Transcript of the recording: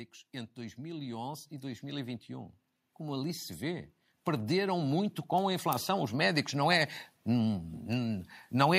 entre 2011 e 2021. Como ali se vê, perderam muito com a inflação os médicos, não é hum, hum, não